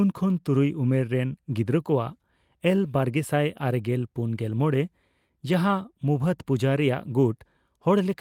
ᱠᱷᱚᱱ ᱛᱩᱨᱩᱭ ᱩᱢᱮᱨ ᱨᱮᱱ ᱜᱤᱫᱽᱨᱟᱹ ᱠᱚᱣᱟᱜ ᱮᱞ ᱵᱟᱨᱜᱮᱥᱟᱭ ᱟᱨᱮᱥᱟᱭ ᱯᱩᱱᱜᱮᱞ ᱢᱚᱲᱮ , ᱡᱟᱦᱟ ᱢᱩᱵᱷᱟᱛᱯᱩᱡᱟᱹ ᱨᱮᱭᱟᱜ ᱜᱩᱴ ᱦᱚᱲᱞᱮᱠᱷᱟ